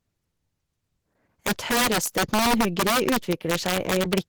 Et høyrøstet munnhuggeri utvikler seg øyeblikkelig.